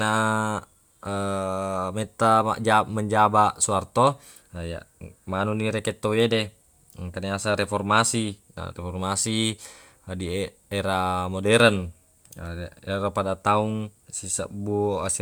metta majjama- menjabaq Suharto naya- manuni rekeng tawwede engkana yaseng reformasi na etu reformasi die- era moderen na ye- pada taung sisebbu asera